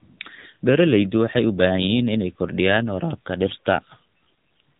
Beeralayda waxay u baahan yihiin inay kordhiyaan waraabka dhirta.